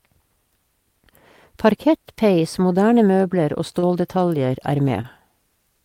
Parkett, peis, moderne møbler og ståldetaljer er med.